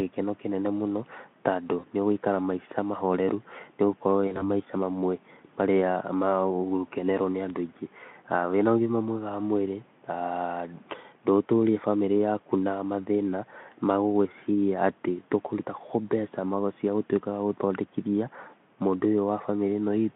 gĩkeno kĩnene mũno tandũ nĩũgũikara maica mahoreru, nĩ ũgukorwo maica mamwe marĩa ma gũkenerwo nĩ andũ aingĩ. Wĩna ũgima mwega wa mwĩrĩ ndũgũtũria famĩrĩ yaku na mathĩna magũgwĩciria atĩ tũkũruta kũũ mbeca cia gũtuĩka wa gũgũthondekithia mũndũ ũyũ wa famĩrĩ